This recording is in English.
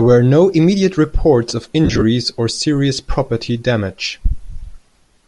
were no immediate reports of injuries or serious property damage.